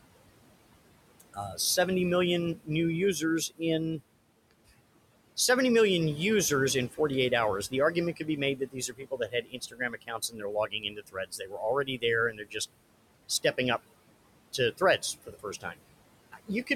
uh, 70 million new users in 70 million users in 48 hours. The argument could be made that these are people that had Instagram accounts and they're logging into threads. They were already there and they're just stepping up to threads for the first time. Uh, you could